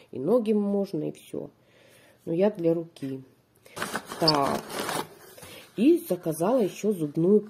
И ноги можно, и все. Но я для руки. Так. И заказала еще зубную